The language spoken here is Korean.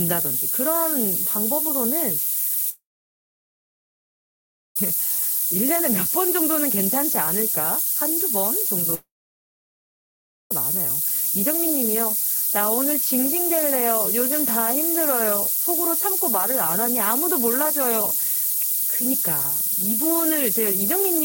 준다든지. 그런 방법으로는, 1년에 몇 번 정도는 괜찮지 않을까? 한두 번 정도는? 많아요. 이정민 님이요. 나 오늘 징징댈래요. 요즘 다 힘들어요. 속으로 참고 말을 안 하니 아무도 몰라줘요. 그니까 이분을 제가 이정민